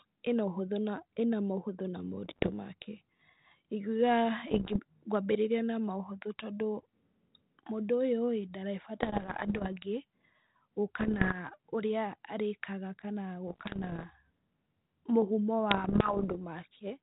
ĩna ũhũthũ na ĩna mũhũthũ na moritũ make. Ingiuga ngwambĩrĩria na mũhũthũ tondũ, mũndũ ũyũ ĩĩ, ndarĩbataraga andũ angĩ, gũka na ũrĩa arĩkaga kana gũka na mũhumo wa maũndũ make,